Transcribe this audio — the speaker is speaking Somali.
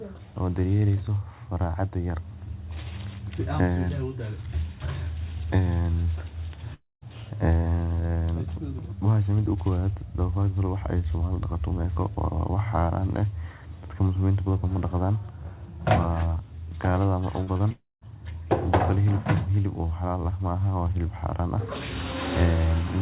daryelesa faracada yar ee bahasha mesha ukowan dadka muslinta badankod kuma daqman waa galada aya u badan hadana hilibkisa hilib xalala ah maaha